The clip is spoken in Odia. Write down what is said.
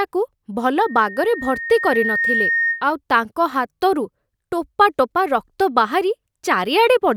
ଭଲ ବାଗରେ ଭର୍ତ୍ତି କରିନଥିଲେ ଆଉ ତାଙ୍କ ହାତରୁ ଟୋପାଟୋପା ରକ୍ତ ବାହାରି ଚାରିଆଡ଼େ ପଡ଼ିଲା